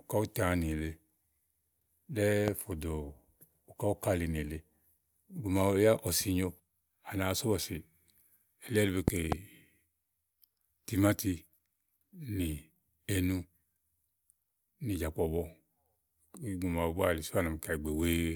uká útããnì èle ɖɛ́ɛ fò dò uká úkàlinì èle. ìgbè màawu yá ɔ̀sì nyòo à nàáá só bɔ̀sìì elí ɛɖí bekè timáti nì enun, nì jàkpɔ̀bɔ ìgbè màaɖu èle sú à nà mi kèà ìgbè wèe